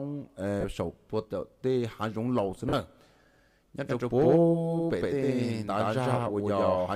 trong ờ, sầu bộ tờ tê hàng dùng lâu xí nữa nhớ trâu bố bể tên đã ra ô giờ hàng